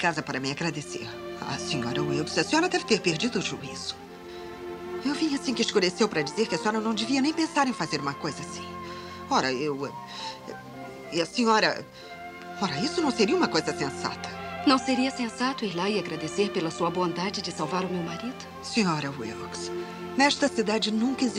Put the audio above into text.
casa para me agradecer. A ah, senhora Wilkes, a senhora deve ter perdido o juízo. Eu vim assim que escureceu para dizer que a senhora não devia nem pensar em fazer uma coisa assim. Ora, eu. Eh, e a senhora. Ora, isso não seria uma coisa sensata. Não seria sensato ir lá e agradecer pela sua bondade de salvar o meu marido? Senhora Wilkes, nesta cidade nunca